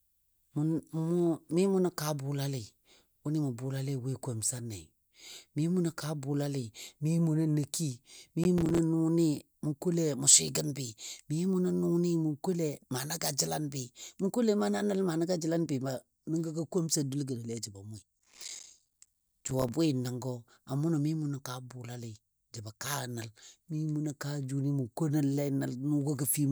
mʊ mʊ mi mʊ nən kaa bʊlali wʊnɨ mʊ bʊlale we komsane, mi mʊ nə kaa bʊlali, mi mʊ nən nə kii, mi mʊ nə nʊnɨ mʊ kole mʊ swɨgəni bi, mi mʊ nə nʊnɨ mʊ kole mana ga jəlanbɨ. Mʊ kole ma na nəl mana ga jəlanbɨ maa nəngɔ komsa dul gənɔ jəbɔ moi. Jʊ a bwɨ nəngɔ a munɔ mi mʊ nə kaa bʊlali jəbɔ kaa nal, mi mʊ nə kaa jʊnɨ mʊ ko nalle nən nʊgɔ gə fii